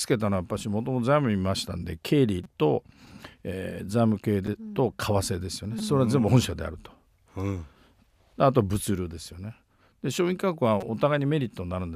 つけたのはや私もともと財務見ましたんで経理と、えー、財務系でと為替ですよねそれは全部本社であると、うん、あと物流ですよねで商品価格はお互いにメリットになるんで